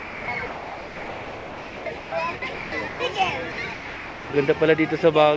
Ganda pala dito sa Baguio.